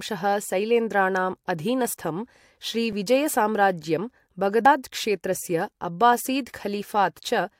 सैलेन्द्राणां अधीनस्थं श्रीविजयसाम्राज्यं, बगदाद् क्षेत्रस्य अब्बासीद् ख़लीफ़ात् च